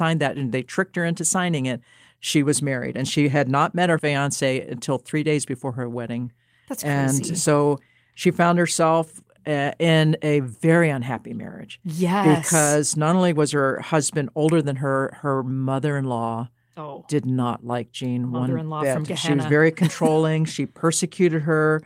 signed that, and they tricked her into signing it, she was married, and she had not met her fiance until three days before her wedding. That's crazy. And so she found herself uh, in a very unhappy marriage. Yes. Because not only was her husband older than her, her mother in law oh. did not like Jeanne Mother-in-law one bit. She was very controlling. she persecuted her.